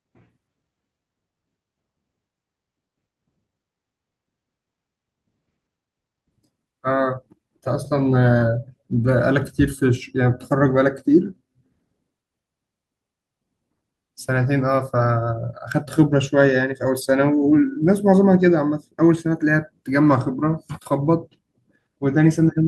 اه انت اصلا آه، بقالك كتير في الش... يعني بتخرج بقالك كتير سنتين اه فاخدت خبرة شوية يعني في اول سنة والناس معظمها كده عامة اول سنة تلاقيها تجمع خبرة تخبط وتاني سنة